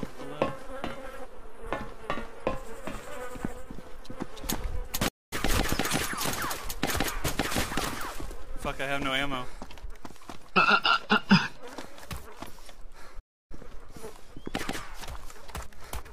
Fuck, I have no ammo.